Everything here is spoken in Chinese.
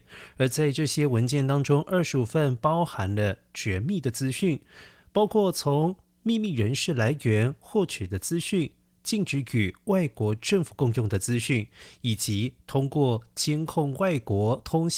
而在这些文件当中，二十五份包含了绝密的资讯，包括从秘密人士来源获取的资讯。禁止与外国政府共用的资讯，以及通过监控外国通